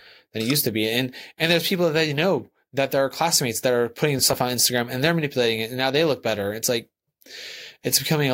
than it used to be. And and there's people that you know that there are classmates that are putting stuff on Instagram and they're manipulating it and now they look better. It's like it's becoming a